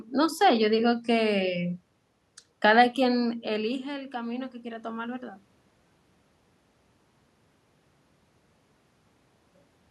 no sé, yo digo que cada quien elige el camino que quiera tomar, ¿verdad?